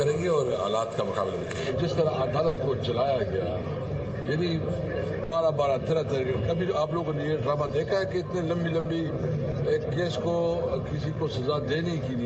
करेंगे और आलात का मुकाबला भी करेंगे जिस तरह अदालत को चलाया गया यदि बारह बारह तेरह तेरह कभी आप लोगों ने ये ड्रामा देखा है कि इतने लंबी लंबी एक केस को किसी को सजा देने के